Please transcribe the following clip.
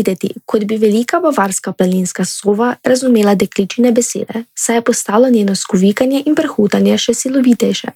videti, kot bi velika bavarska planinska sova razumela dekličine besede, saj je postalo njeno skovikanje in prhutanje še silovitejše.